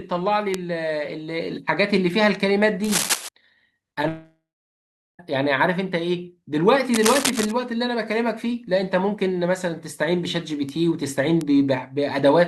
بتطلع لي ال- ال- الحاجات اللي فيها الكلمات دي انا يعني عارف انت ايه دلوقتي دلوقتي في الوقت اللي انا بكلمك فيه لا انت ممكن مثلا تستعين بشات جي بي تي وتستعين ب- ب- بادوات